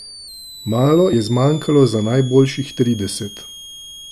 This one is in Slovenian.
Malo je zmanjkalo za najboljših trideset.